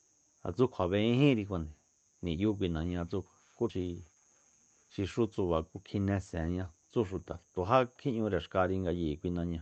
ja tsu kjua bejinjíri kuande niꞌyu kui naña tsu kjua kú xi xi xu tsuba kú kjinesenña tsu xuta tu je kjiꞌñure xkari nga yi kui naña